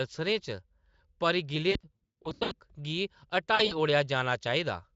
अल्सरें च परिगलित ऊतक गी हटाई ओड़ेआ जाना चाहिदा।